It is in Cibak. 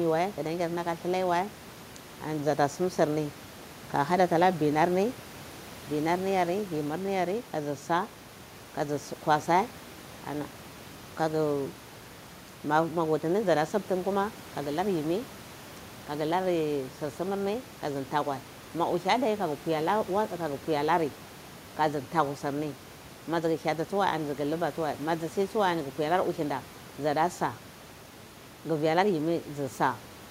gadiya nyat tini aka liyal wai ani dzata sum surni ka hadatalai binarni binarni yare yimimni yare ka dzi sa ka dza kwase ani kagi kagilar yimmi kugilari sirsimarni kazi tanku ma uhi adai kaga mpwi alari ka dzi ntaku sirni madzu hyeta tsuwae kadzi liba madzu kudzi tsuwae ani aga mpwi alari uhinda dzi da sa geh vi alar yimi dzada sa